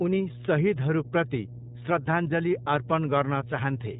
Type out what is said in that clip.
उनी सहिदहरूप्रति श्रद्धाञ्जली अर्पण गर्न चाहन्थे।